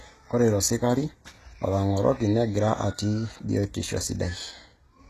Ore ilo sikari otang'roki negira atii biotisho sidai